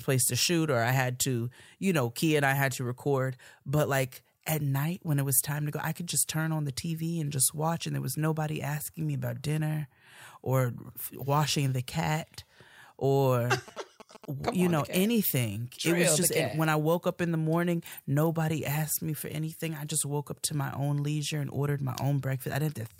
place to shoot or I had to, you know, Key and I had to record, but like at night when it was time to go, I could just turn on the TV and just watch, and there was nobody asking me about dinner or washing the cat or Come you on, know anything Trail it was just it, when i woke up in the morning nobody asked me for anything i just woke up to my own leisure and ordered my own breakfast i didn't have to